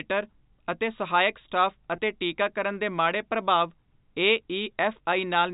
ਅਤੇ ਸਹਾਇਕ ਸਟਾਫ ਅਤੇ ਟੀਕਾਕਰਨ ਦੇ ਮਾੜੇ ਪ੍ਰਭਾਵ ਏਈਐਫਆਈ ਨਾਲ